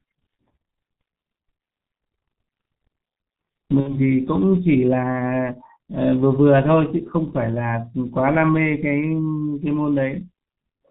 Mình thì cũng chỉ là ờ, vừa vừa thôi chứ không phải là quá đam mê cái cái môn đấy.